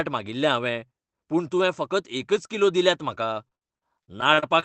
मागिल्ले हांवें पूण तुवें फकत एकच किलो दिल्यात म्हाका! नाडपाक